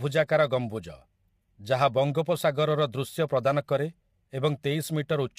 ଷଡ଼ଭୁଜାକର ଗମ୍ବୁଜ, ଯାହା ବଙ୍ଗୋପସାଗରର ଦୃଶ୍ୟ ପ୍ରଦାନ କରେ ଏବଂ ତେଇଶ ମିଟର